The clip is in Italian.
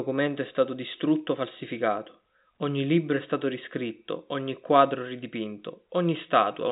documento è stato distrutto o falsificato. Ogni libro è stato riscritto, ogni quadro ridipinto, ogni statua,